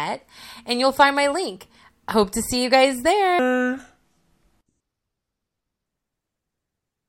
and you'll find my link. Hope to see you guys there.